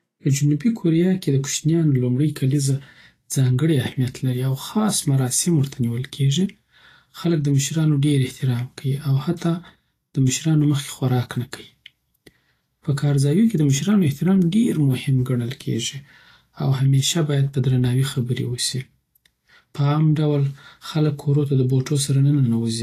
په جنوبی کوریا کی د کوشنیانو لومړۍ کلیزه ځانګړی اهمیت لري او خاص مراسم ورته نیول کېږي. خلګ دمشرانو ډیراحترام کوی او حتاد مشرانو مخکې خوراک نکوی د کار په ځایونو کې د مشرانو احترام ډېر مهم ګڼل کېږي، او همیشه باید په درناوي خبرې وسی په عام ډول خلک د کور ته د بوټو سره نه ننوزی